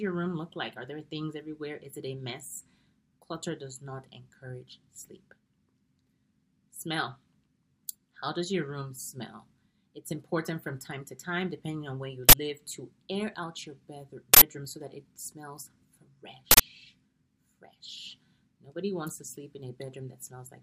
your room look like? Are there things everywhere? Is it a mess? Clutter does not encourage sleep. Smell. How does your room smell? It's important from time to time, depending on where you live, to air out your bedroom so that it smells fresh. Fresh. Nobody wants to sleep in a bedroom that smells like